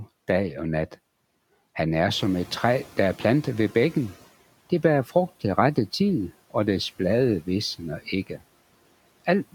dag og nat. Han er som et træ, der er plantet ved bækken. Det bærer frugt til rette tid, og dets blade visner ikke. Alt,